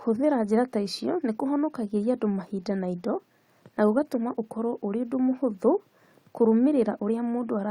Kũhũthĩra njĩra ta icio nĩ kũhonokagĩria andũ mahinda na indo, na gũgatũma ũkorũo ũrĩ ũndũ mũhũthũ kũrũmĩrĩra ũrĩa mũndũ